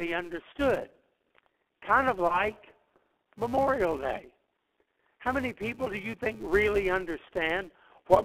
understood kind of like Memorial Day. How many people do you think really understand what